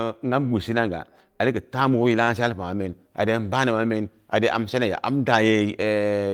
ngyam gwisina ga. Ya ghi ta'ghim wook yilang shaal panghamin. Am de am shana, ya am daye e